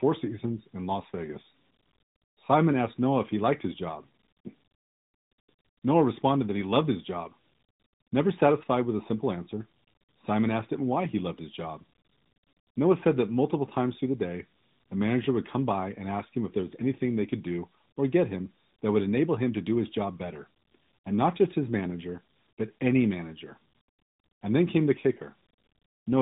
Four Seasons in Las Vegas. Simon asked Noah if he liked his job. Noah responded that he loved his job. Never satisfied with a simple answer, Simon asked him why he loved his job. Noah said that multiple times through the day, a manager would come by and ask him if there was anything they could do or get him that would enable him to do his job better. And not just his manager, but any manager. And then came the kicker. Noah